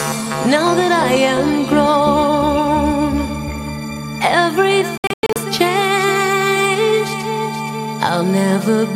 now that I am grown, everything's changed. I'll never